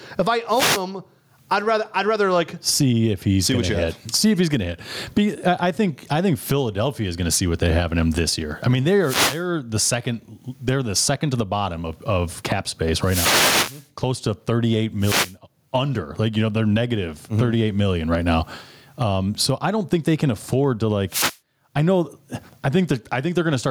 if I own him, I'd rather I'd rather like see if he's See gonna what you hit. have. See if he's gonna hit. Be, I think I think Philadelphia is gonna see what they have in him this year. I mean they're they're the second they're the second to the bottom of, of cap space right now. They're at mm-hmm. close to thirty eight million under. Like you know they're negative mm-hmm. 38 million right now. Um, so I don't think they can afford to like. I know I think they're. I think they're going to